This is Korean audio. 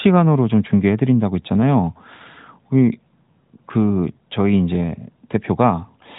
실시간으로 좀 중계해 드린다고 했잖아요. 그 저희 이제 대표가